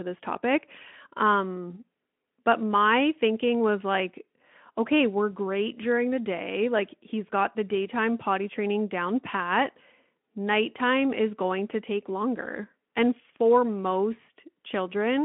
this topic. Um, but my thinking was like, okay, we're great during the day. Like, he's got the daytime potty training down pat. Nighttime is going to take longer. And for most children,